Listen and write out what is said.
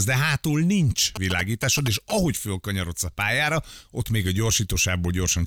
de hátul nincs világításod, és ahogy fölkanyarodsz a pályára, ott még a gyorsítósából gyorsan